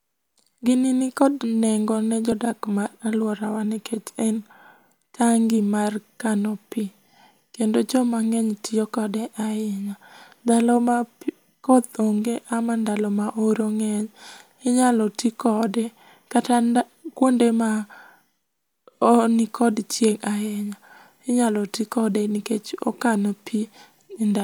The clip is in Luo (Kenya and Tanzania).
Gini nikod nengo ne jodak ma aluora wa nikech en tangi mar kano pii kendo joma ngeny tiyo kode ahinya. Ndalo ma koth onge ama ndalo ma oro ngenye inyalo tii kode kata kuonde ma nikod chieng ahinya inyalo tii kode nikech okano pii e